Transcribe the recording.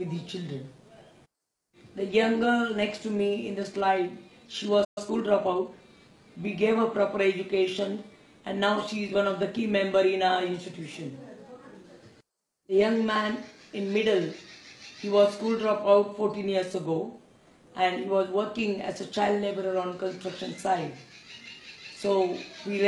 with the children. The young girl next to me in the slide, she was school dropout. We gave her proper education and now she is one of the key member in our institution. The young man in middle, he was school dropout 14 years ago and he was working as a child laborer on construction site. So we